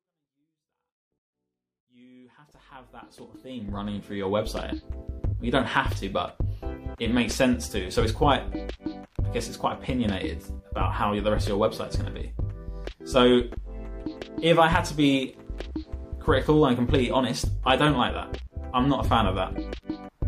going to use that, you have to have that sort of theme running through your website. You don't have to, but it makes sense to. So it's quite I guess it's quite opinionated about how the rest of your website's going to be. So if I had to be critical and completely honest, I don't like that. I'm not a fan of that.